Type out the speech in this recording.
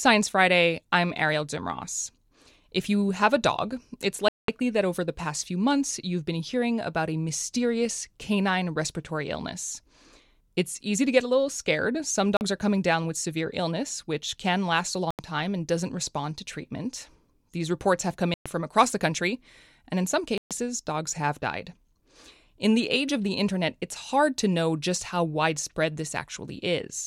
Science Friday. I'm Arielle Duhaime-Ross. If you have a dog, it's likely that over the past few months you've been hearing about a mysterious canine respiratory illness. It's easy to get a little scared. Some dogs are coming down with severe illness, which can last a long time and doesn't respond to treatment. These reports have come in from across the country, and in some cases, dogs have died. In the age of the internet, it's hard to know just how widespread this actually is